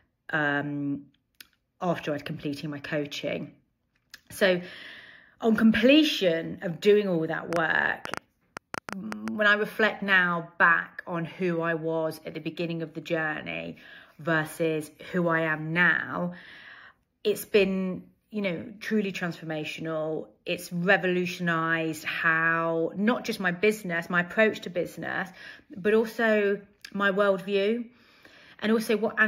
um, after I'd completed my coaching. So, on completion of doing all that work, when I reflect now back on who I was at the beginning of the journey versus who I am now, it's been, you know, truly transformational. It's revolutionized how not just my business, my approach to business, but also my worldview and also what